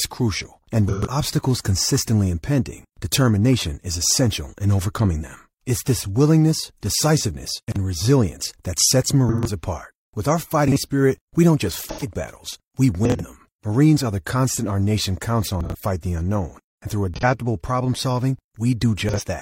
crucial, and with obstacles consistently impending, determination is essential in overcoming them. It's this willingness, decisiveness, and resilience that sets Marines apart. With our fighting spirit, we don't just fight battles, we win them. Marines are the constant our nation counts on to fight the unknown, and through adaptable problem solving, we do just that.